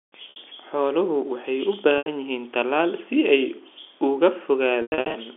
Xooluhu waxay u baahan yihiin talaal si ay uga fogaadaan